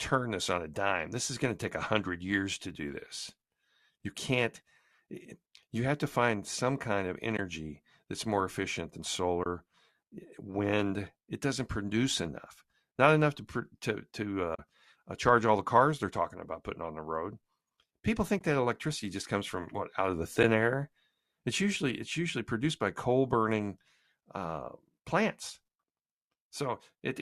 turn this on a dime. This is going to take a hundred years to do this. You can't. Eh, you have to find some kind of energy that's more efficient than solar, eh, wind. It doesn't produce enough, not enough to to to uh, uh, charge all the cars they're talking about putting on the road. People think that electricity just comes from what out of the thin air. It's usually it's usually produced by coal burning uh, plants. So at